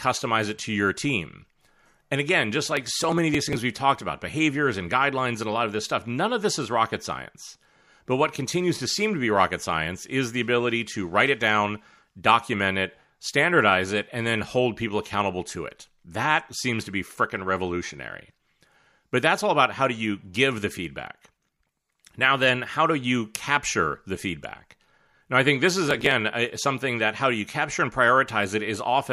customize it to your team. And again, just like so many of these things we've talked about, behaviors and guidelines and a lot of this stuff, none of this is rocket science. But what continues to seem to be rocket science is the ability to write it down, document it, standardize it, and then hold people accountable to it. That seems to be frickin' revolutionary. But that's all about how do you give the feedback. Now, then, how do you capture the feedback? Now, I think this is, again, something that how do you capture and prioritize it is often